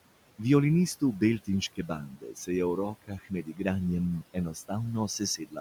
violinistu Beltinške bande, se je v rokah med igranjem enostavno sesedla